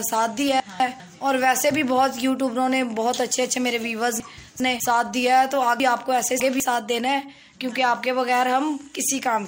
साथ दिया है हाँ और वैसे भी बहुत यूट्यूबरों ने बहुत अच्छे अच्छे मेरे व्यूवर्स ने साथ दिया है तो आगे भी आपको ऐसे ही साथ देना है क्योंकि हाँ। आपके बगैर हम किसी काम